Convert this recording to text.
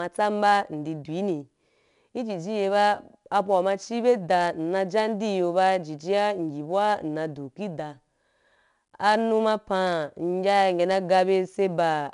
nmatsa ba ndi du’niy ijiji ye ba bu’a ma cin beu dai, nna jamdī iyo ba, jiji iye bu’a nna du ki dai. Amu ma pan, nya nya na gabya tsi ba